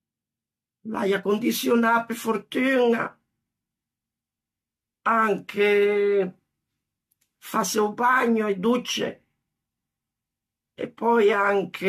l'äia condiçionâ pe fortuña, anche fâse o bagno, e docce, e pöi